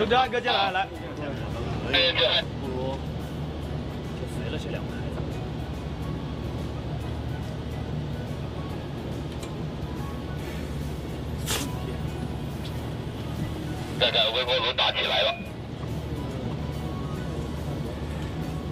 按第二个进来，来。不如就随了这两台。再在微波炉打起来了。